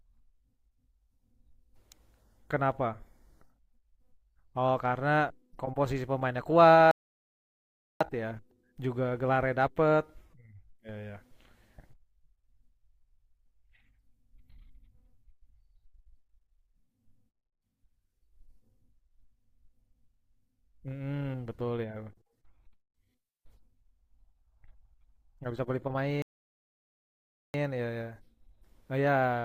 Kenapa? Oh, karena komposisi pemainnya kuat ya. Juga gelarnya dapet. Ya ya. Mhm, betul ya. Nggak bisa beli pemain, ya ya. Oh ya,